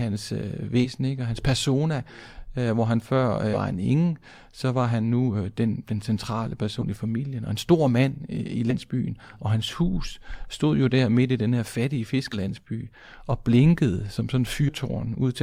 hans øh, væsen ikke? og hans persona, øh, hvor han før var en ingen, så var han nu øh, den, den centrale person i familien, og en stor mand øh, i landsbyen, og hans hus stod jo der midt i den her fattige fiskerlandsby, og blinkede som sådan en fyrtårn ud til